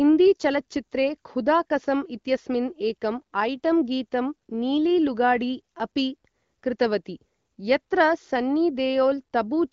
हिन्दी चलच्चित्रे खुदा कसम इत्यस्मिन् एकं आइटम् गीतम् नीली लुगाडी अपि कृतवती, यत्र सन्नी देओल, तबू